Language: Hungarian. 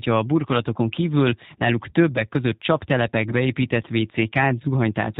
a burkolatokon kívül náluk többek között csaptelepek beépített WC-kát, zuhanytálca